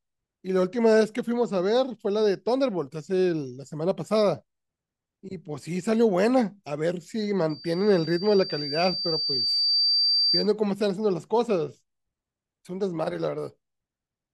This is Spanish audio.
Y la última vez que fuimos a ver fue la de Thunderbolt, hace el- la semana pasada. Y pues sí salió buena. A ver si mantienen el ritmo de la calidad, pero pues viendo cómo están haciendo las cosas, es un desmadre, la verdad.